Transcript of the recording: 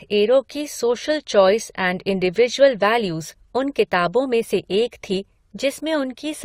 arrow की social choice and individual values उन किताबों में से एक थी जिसमें उनकी